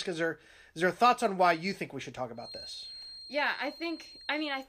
is there is there thoughts on why you think we should talk about this? Yeah, I think I mean I